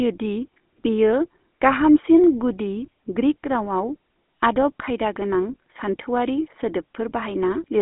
दि बेयो गाहामसिन गुदि ग्रीक रावआव आदब खायदा गोनां सानथौआरि सोदोबफोर बाहायना